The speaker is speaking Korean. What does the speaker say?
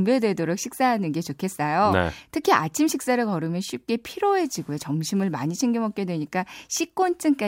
분배되도록 식사하는 게 좋겠어요. 네. 특히 아침 식사를 거르면 쉽게 피로해지고 점심을 많이 챙겨 먹게 되니까 식곤증까지